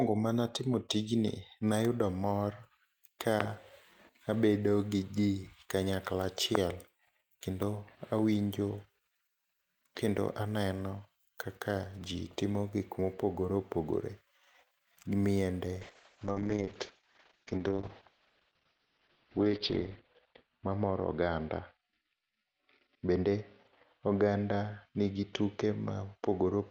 manatimo tijni, nayudo mor ka abedogi jii kanyakla achiel, kendo awinjo, kendo aneno kaka jii timo gik mopogore opogore. Miende mamit, kendo weche mamoro oganda. Bende oganda nigi tuke maopogore